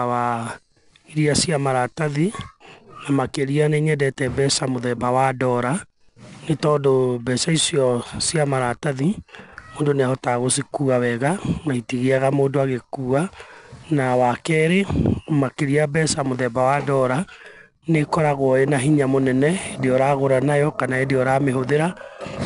wa iria cia maratathi, makĩria ni nyendete mbeca mũthemba wa ndora, nĩ tondũ mbeca icio cia maratathi, mũndũ nĩ ahotaga gũcĩkua wega, na itigiaga mũndũ agĩkũa. Na wa keerĩ, makiria mbeca mũthemba wa ndora nĩ ikoragwa ĩna hinya mũnene hĩndi ĩrĩa ũragũra nayo, kana hĩndĩ ũramĩhũthĩra